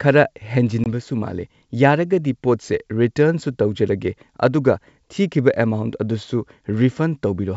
ꯈꯔ ꯍꯦꯟꯖꯤꯟꯕꯁꯨ ꯃꯥꯜꯂꯦ ꯌꯥꯔꯒꯗꯤ ꯄꯣꯠꯁꯦ ꯔꯤꯇꯔꯟꯁꯨ ꯇꯧꯖꯔꯒꯦ ꯑꯗꯨꯒ ꯊꯤꯈꯤꯕ ꯑꯦꯃꯥꯎꯟ ꯑꯗꯨꯁꯨ ꯔꯤꯐꯟ ꯇꯧꯕꯤꯔꯣ